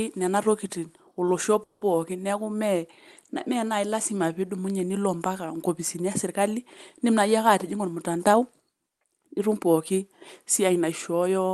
nena tokitin olosho pookin niaku mme naaji lasima pee idumunye nilo mpaka nkopisini ee sirkali indim naaji ake atijinga ormutandao nitum pooki siai